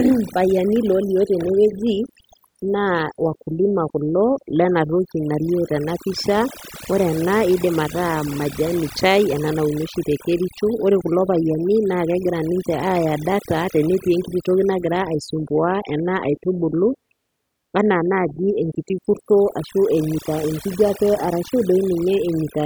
payiani olio tene wueji naa wakulima kulo lenatoki nalio tenapisha ore ena kindim ataa majani chai ena nauni oshi tekericho ore kulo payiani nakegira nche aya data tenetii enkiti toki nagira aisumbua ninche enaitubulu anaa nai enkiti kurto ashu enyita enkijape ashu nye einasita